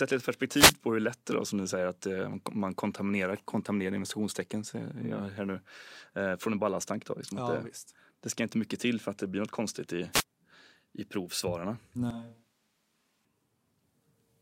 sätter ett perspektiv på hur lätt det är som ni säger, att eh, man kontaminerar, kontaminerar investitionstecken här nu, från en ballasttank. Då, liksom ja, det, visst. det ska inte mycket till för att det blir något konstigt i, i provsvararna. Nej.